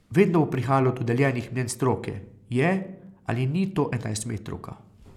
Vedno bo prihajalo do deljenih mnenj stroke, je ali ni to enajstmetrovka.